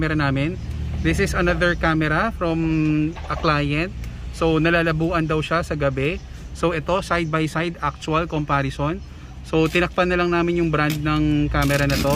namin. This is another camera from a client. So nalalabuan daw siya sa gabi. So ito side-by-side -side actual comparison. So tinakpan na lang namin yung brand ng camera na to.